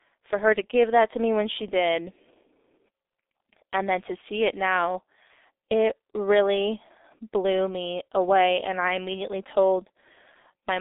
for her to give that to me when she did, and then to see it now, it really blew me away. And I immediately told my